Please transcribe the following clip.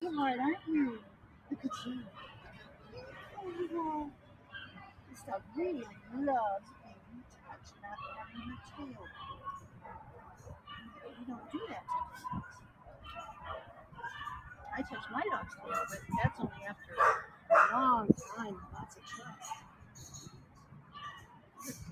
at you. You know, this dog really loves being touched, not having a tail. We don't do that to dogs. I touch my dog's tail, but